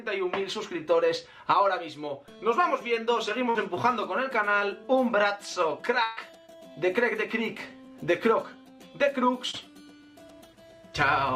41.000 suscriptores ahora mismo. Nos vamos viendo, seguimos empujando con el canal. Un brazo, crack, de crack, de crick, de croc, de crux. Chao.